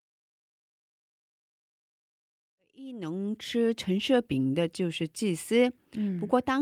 细的知道旧约圣经。对呀。唯一能吃陈设饼的就是祭司，嗯，不过当